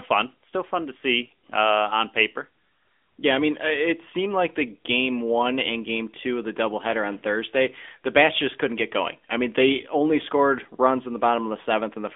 fun, still fun to see uh, on paper. Yeah, I mean, uh, it seemed like the game one and game two of the doubleheader on Thursday, the Bats just couldn't get going. I mean, they only scored runs in the bottom of the seventh in the